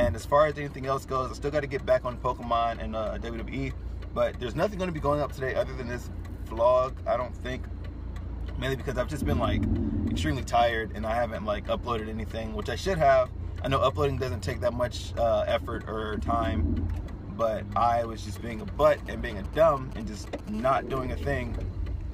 and as far as anything else goes, I still got to get back on Pokemon and uh, WWE, but there's nothing gonna be going up today other than this vlog. I don't think mainly because I've just been like extremely tired and I haven't like uploaded anything, which I should have. I know uploading doesn't take that much uh, effort or time, but I was just being a butt and being a dumb and just not doing a thing.